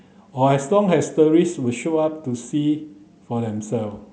or as long as the show up to see for themself